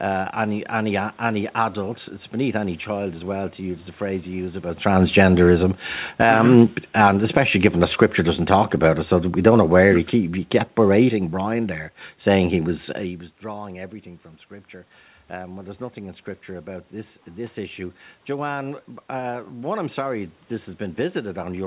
uh, any any any adult. It's beneath any child as well to use the phrase you use about transgenderism, um, mm-hmm. and especially given the scripture doesn't talk about it, so we don't know where he keep kept berating Brian there, saying he was he was drawing everything from scripture. Um, there's nothing in scripture about this this issue. Joanne, uh, one, I'm sorry this has been visited on your